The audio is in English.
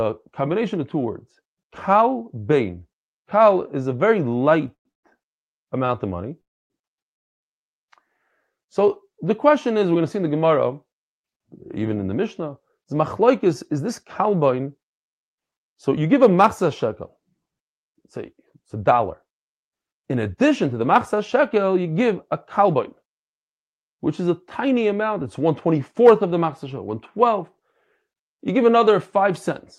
a combination of two words. Kal bain. Kal is a very light amount of money. So the question is, we're going to see in the Gemara, even in the Mishnah, is machloikis, is this kalbain? So you give a machzah shekel, say it's a dollar. In addition to the machzah shekel, you give a kalbain, which is a tiny amount. It's one twenty fourth of the machzah shekel, one twelfth. You give another five cents